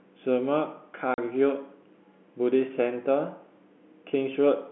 Zurmang Kagyud Buddhist Centre King's Road